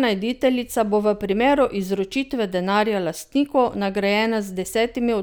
najditeljica bo v primeru izročitve denarja lastniku nagrajena z desetimi